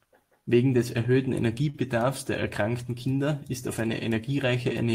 Wegen des erhöhten Energiebedarfs der erkrankten Kinder ist auf eine energiereiche